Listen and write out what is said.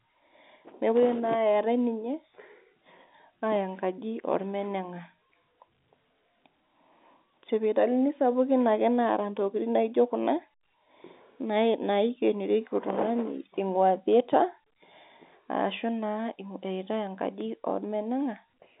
mekure naa eetae ninye aaya enkaji ormeneng'a isipitalini sapukin ake naata intokitin naijio kuna nae naikenorieki oltung'ani ing'ua theatre arshu naa eyaitae enkaji ormeneng'a.